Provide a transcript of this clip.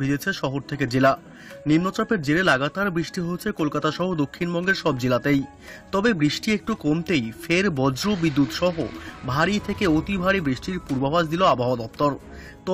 ভিজেছে শহর থেকে জেলা নিম্নচাপের জেরে লাগাতার বৃষ্টি হয়েছে কলকাতা সহ দক্ষিণবঙ্গের সব জেলাতেই তবে বৃষ্টি একটু কমতেই ফের বজ্র বিদ্যুৎ সহ ভারী থেকে অতি ভারী বৃষ্টির পূর্বাভাস দিল আবহাওয়া দপ্তর